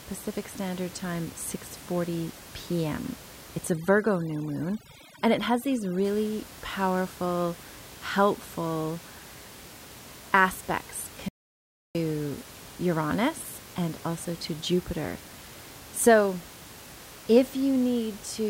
Pacific Standard Time, 6:40 p.m. It's a Virgo new moon, and it has these really powerful, helpful aspects to Uranus and also to Jupiter. So, if you need